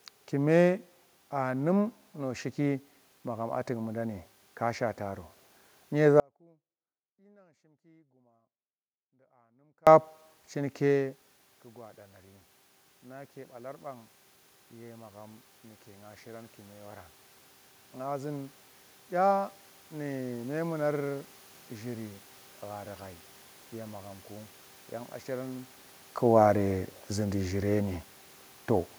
kume aa nun no shiki magham a tuk mudandi ka shata ro, nyeezaku kap chinke ku gwa danari nake balar bang ye magham muke nga ma zuran kume wora nya zun kya nu menu nar zhiri ghari ghai ye magham ku yang a shiran ku warezindi jhireni to.